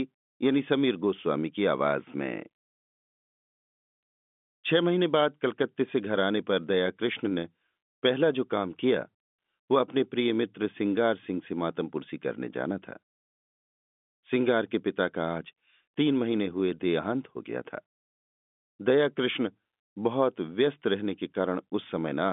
यानी समीर गोस्वामी की आवाज में छह महीने बाद कलकत्ते से घर आने पर दया कृष्ण ने पहला जो काम किया वो अपने प्रिय मित्र सिंगार सिंह से मातमपुरसी करने जाना था सिंगार के पिता का आज तीन महीने हुए देहांत हो गया था दया कृष्ण बहुत व्यस्त रहने के कारण उस समय न आ